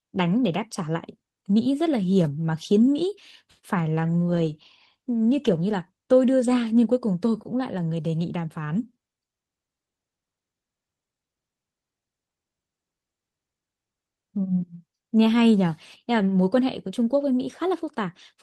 đánh để đáp trả lại Mỹ rất là hiểm mà khiến Mỹ phải là người như kiểu như là tôi đưa ra nhưng cuối cùng tôi cũng lại là người đề nghị đàm phán. Ừ. Nghe hay nhở? Nghĩa là mối quan hệ của Trung Quốc với Mỹ khá là phức tạp,